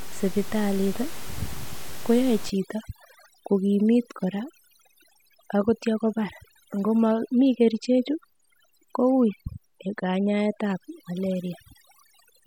sibitalit koyoe chito kogimit kora ak kitya kobar, ng'omomi kerichechu koui kanyaet ab maleria.